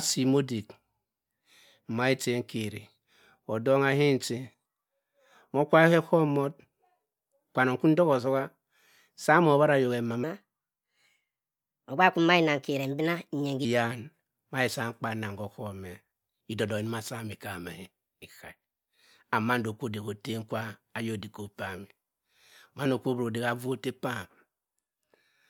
chikwi a dh odey odey